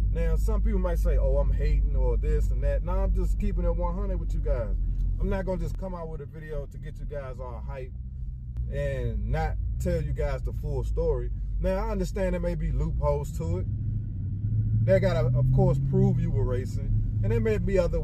Now, some people might say, "Oh, I'm hating or this and that." No, I'm just keeping it 100 with you guys. I'm not going to just come out with a video to get you guys all hype and not tell you guys the full story. Now, I understand there may be loopholes to it they gotta, of course, prove you were racing. And there may be other